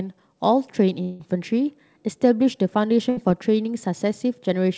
all trained in infantry established the foundation for training successive generations